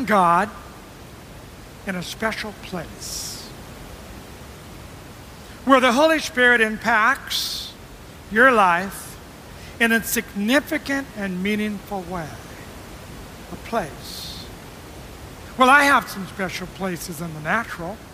God in a special place where the Holy Spirit impacts your life in a significant and meaningful way. A place. Well, I have some special places in the natural.